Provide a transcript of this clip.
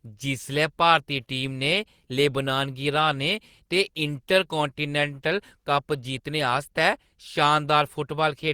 जिसलै भारती टीम ने लेबनान गी हराने ते इंटरकांटिनैंटल कप जित्तने आस्तै शानदार फुटबाल